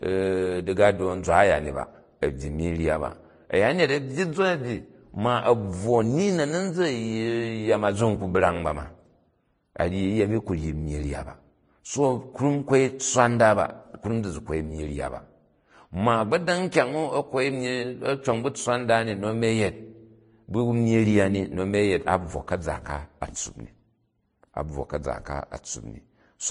diga̱do zwa a̱ya ni la, a̱ byyi myiyi rya ba, a̱yanyet a byyi zwa ji, ma a̱ bvwo ni na̱ ni n za̱ yya ma zi n ku̱ brang ba ma a ryu uyemi ku ryi myyi rya ba. So krum kwoi tsswa nda ba krum di zi kwoi nyyi rya ba. Ma̱ a̱gbodang kyang na̱ cong tsswa nda ni nu a̱mi a̱ yet, bu nujyi rya ni nu a̱mi a̱ yet a bvwo ka̱za ka a tssup tu, a̱ bvwo ka̱za ka a tssup ni. So